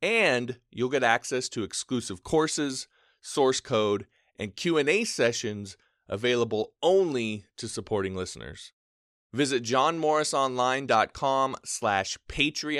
and you'll get access to exclusive courses, source code, and Q&A sessions available only to supporting listeners. Visit johnmorrisonline.com slash Patreon,